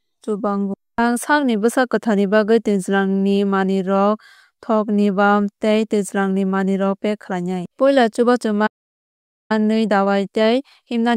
chubango. Ang sakni bwsak kwtharni bagwi twijlangni manwirok thokni balm tei twijlangni manwirok pack khlainai. Puila chubachu manwi dawai tei himnani